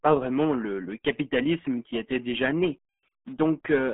pas vraiment le, capitalisme qui était déjà né. Donc, à